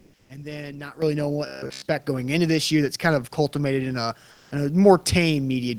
and then not really knowing what to expect going into this year. That's kind of cultivated in a, in a more tame media